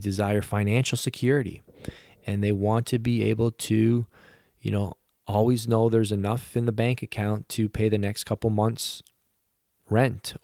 desire financial security, and they want to be able to, you know, always know there's enough in the bank account to pay the next couple months rent